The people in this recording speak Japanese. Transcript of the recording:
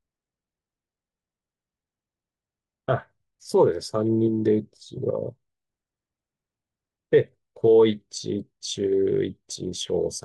あ、そうですね。3人で、うちは。で、高1、中1、小